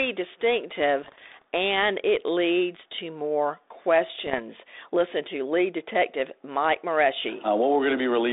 distinctive, and it leads to more questions. Listen to lead detective Mike Mareschi. Uh, what we're going to be releasing